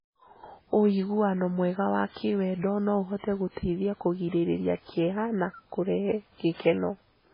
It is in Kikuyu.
Ũiguano mwega wa kĩwendo no ũhote gũteithia kũgirĩrĩria kĩeha na kũrehe gĩkeno.